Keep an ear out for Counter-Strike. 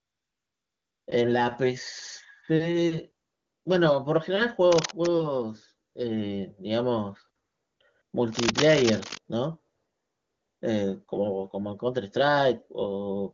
En la PC. Bueno, por lo general juego juegos, eh, digamos. multiplayer, ¿no? Eh, como, como Counter-Strike o,